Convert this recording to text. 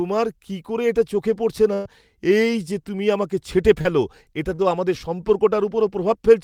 তোমার কী করে এটা চোখে পড়ছে না; এই যে তুমি আমাকে ছেঁটে ফেলো, এটা তো আমাদের সম্পর্কটার ওপর প্রভাব ফেলছে।